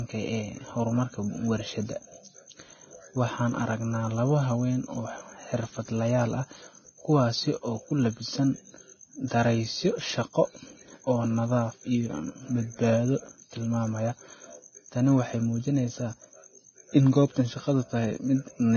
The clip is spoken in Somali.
ee horumarka warshadaha. Waxaan aragnaa labo haween ah oo xirfadlayaal ah, kuwaasoo ku labisan dareesyo shaqo oo nadaafad iyo badbaado tilmaamaya. Tani waxay muujinaysaa in goobtan shaqadu tahay mid